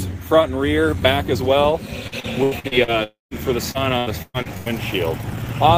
front and rear, back as well, with the uh, for the sun on this front windshield.